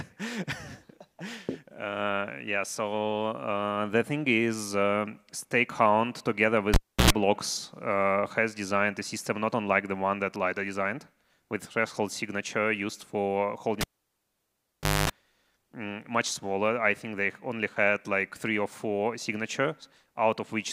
uh, yeah, so uh, the thing is, um, Stakehound, together with Fireblocks, uh, has designed a system not unlike the one that Lido designed with threshold signature used for holding mm, much smaller. I think they only had like three or four signatures, out of which